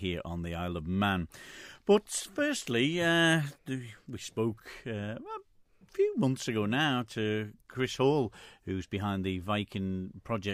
here on the Isle of Man. But firstly, uh, we spoke uh, few months ago now to Chris Hall, who's behind the Viking project,